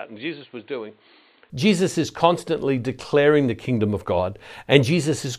and Jesus was doing, Jesus is constantly declaring the kingdom of God, and Jesus is